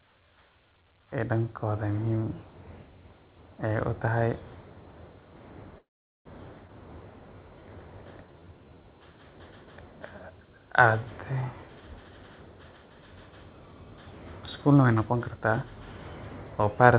tahay. School-na way noqon kartaa, oo parent